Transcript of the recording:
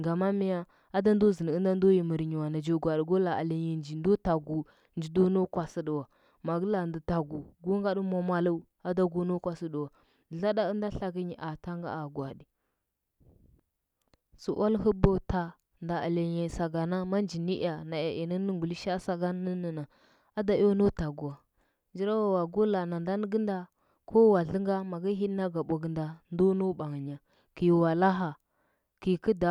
gama mya ada ndo zɚndɚ ɚnda ndo yi mɚrinyi wa najo gwaaɗi go laa alenya nji ndo najon ji do nau kwasɚɗɚ wa magɚ la ndɚ tagu go ngaɗɚ muamualu ada go nau kwasɚɗɚ wa dlaɗa ɚnda tlagɚnyi a tanga a gwaaɗir sɚ ual hɚbiya ta, nɚ alenya sakana manja nɚea, naea unɚnnɚn ngulishaa saga nɚnnɚna da eo nau tagu wa. Njirawawa go laa nanda nɚgɚnda go wadlɚnga magɚ hiɗɚnda ga bagunda ndo nau banghnya. kɚi walaha, kɚi